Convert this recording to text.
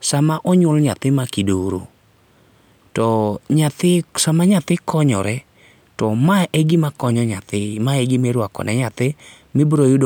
sama onyuol nyathi makidoro, to nyathi sama nyathi konyore to ma egima konyo nyathi ma e gima iruako ne nyathi ma ibiro yudo